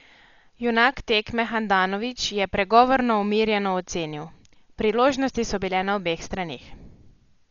Junak tekme Handanović je pregovorno umirjeno ocenil: "Priložnosti so bile na obeh straneh.